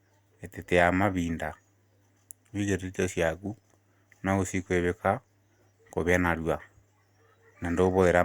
ndĩteyaga mahinda. Waigĩrĩka irio ciaku no gũcikunĩka ihĩe narua na ndũkũhũthĩra